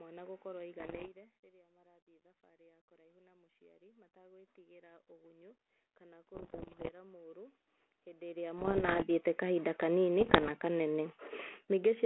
mwana gũkorwo aiganĩire rĩrĩa marathiĩ thabarĩ ya kũraihu na mũciari, mategwĩtigĩra ũgunyũ kana kũruta mũhera mũru hindĩ ĩrĩa mwana athiĩte kahinda kanini kana kanene, ningĩ